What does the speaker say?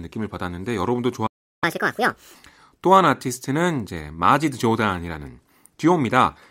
느낌을 받았는데 여러분도 좋아하실 것 같고요. 또 한 아티스트는 이제 마지드 조단이라는 듀오입니다.